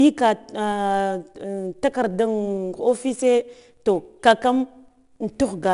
ngiɗika takarda offices toh kakan intughga